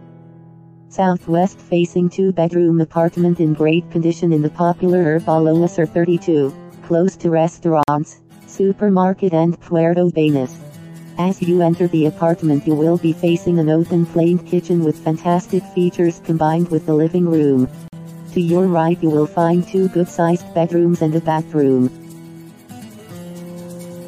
southwest facing two-bedroom apartment in great condition in the popular Urb Aloha Sur 32, close to restaurants, supermarket and Puerto Banus. As you enter the apartment you will be facing an open plain kitchen with fantastic features combined with the living room. To your right you will find two good-sized bedrooms and a bathroom.